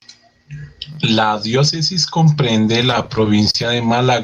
La diócesis comprende la provincia de Málaga